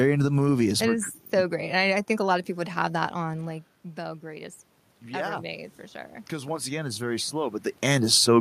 very end of the movie is. It where, is so great. And I, I, think a lot of people would have that on like the greatest yeah. ever made for sure. Because once again, it's very slow, but the end is so